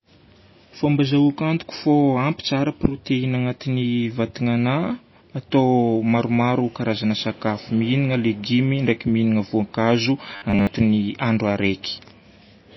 Fomba azahoako antoka fô ampy tsara protéine agnatin'ny vatagn'anahy, atao maromaro karazagna sakafo. Mihinagna legimy, ndraiky mihinagna voankazo agnatin'ny andro araiky.